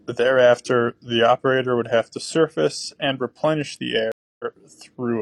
Thereafter, the operator would have to surface and replenish the air through